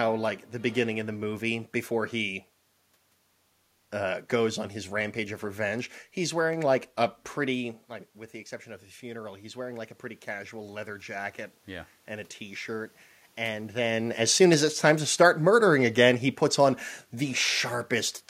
how like the beginning of the movie before he uh, goes on his rampage of revenge, he's wearing like a pretty like with the exception of the funeral, he's wearing like a pretty casual leather jacket yeah. and a t-shirt. And then as soon as it's time to start murdering again, he puts on the sharpest